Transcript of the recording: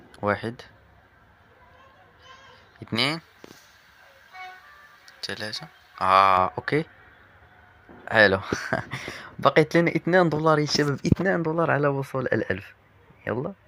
واحد اثنين ثلاثة اه اوكي حلو بقيت لنا اثنان دولار يا شباب اثنان دولار على وصول الالف يلا